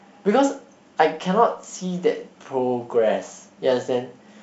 because I cannot see that progress you understand